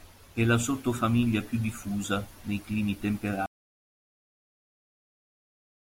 È la sottofamiglia più diffusa nei climi temperati